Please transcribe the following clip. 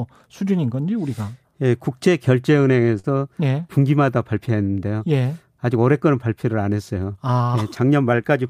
수준인 건지 우리가. 예, 국제 결제 은행에서 예. 분기마다 발표했는데요. 예. 아직 올해 거는 발표를 안 했어요. 아. 예, 작년 말까지